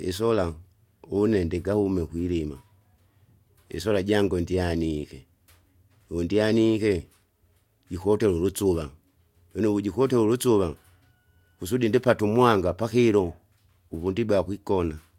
isola, une ndigahume kwilima, isola jangu ndianike, wundianike, jikotela ulusuva, une wujikotela ulusuva? kusudi ndipate umwanga pakilo, uvundiba kwikona.